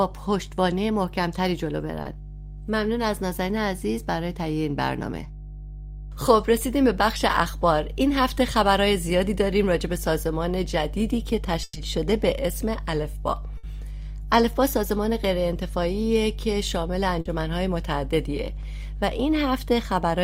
با پشتوانه محکمتری جلو برند. ممنون از نازنین عزیز برای تهیه این برنامه. خب رسیدیم به بخش اخبار این هفته خبرهای زیادی داریم راجع به سازمان جدیدی که تشکیل شده به اسم الفبا الفبا سازمان انتفاعیه که شامل انجمنهای متعددیه و این هفته خبرهای